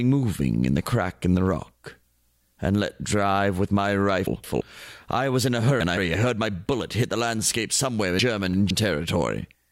moving in the crack in the rock and let drive with my rifle. I was in a hurry and I heard my bullet hit the landscape somewhere in German territory.